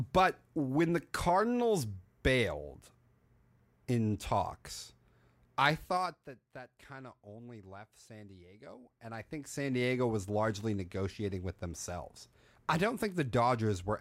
but when the Cardinals bailed in talks, I thought that that kind of only left San Diego, and I think San Diego was largely negotiating with themselves. I don't think the Dodgers were